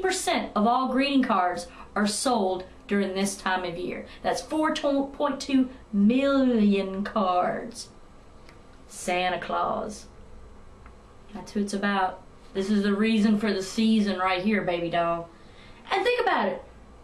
60% of all greeting cards are sold during this time of year. That's 4.2 million cards. Santa Claus. That's who it's about. This is the reason for the season right here, baby doll. And think about it.